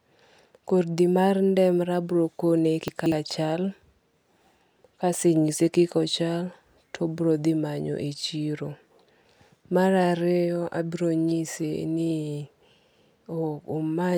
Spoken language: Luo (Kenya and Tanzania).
kothi mar ndemra abiro kone kika chal, kasenyise kika ochal to abiro thi manyo e chiro. Mar ariyo abro nyise ni omany